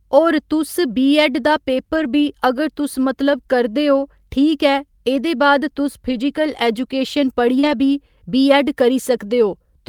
और तुस B. Ed दा पेपर बी अगर तुस मतलब करदे ओ ठीक ऐ एह्दे बाद तुस फिजिकल ऐजुकेशन पढ़ियै बी, बी ऐड्ड करी सकदे ओ